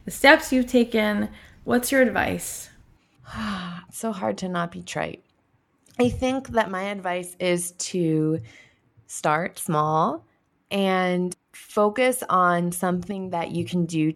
the steps you've taken what's your advice so hard to not be trite. I think that my advice is to start small and focus on something that you can do